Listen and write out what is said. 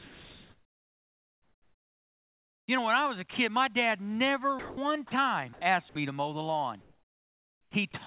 You know, when I was a kid, my dad never one time asked me to mow the lawn. He